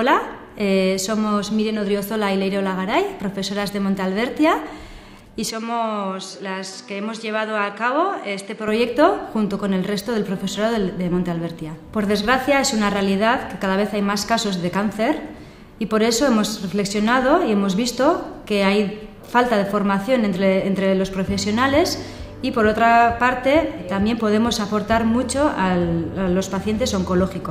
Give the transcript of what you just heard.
Hola, eh, somos Miren Odriozola y Leiro Lagaray, profesoras de Montalbertia, y somos las que hemos llevado a cabo este proyecto junto con el resto del profesorado de Montalbertia. Por desgracia, es una realidad que cada vez hay más casos de cáncer y por eso hemos reflexionado y hemos visto que hay falta de formación entre, los profesionales y por otra parte también podemos aportar mucho a los pacientes oncológicos